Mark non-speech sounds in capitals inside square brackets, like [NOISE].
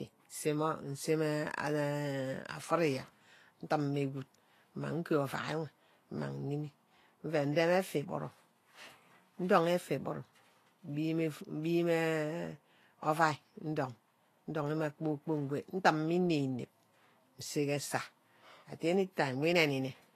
[NOISE] seme enh enh afriya, ndimme good mmang se ke orouack nwe mmang nníeme mvang ndeme effa îburu, [NOISE] ndong effa iburu, nbime mbime oNai ndong, ndong mme kpor-kpork ndìme'me înem-înem nsay ke esai anytime we ínemìneh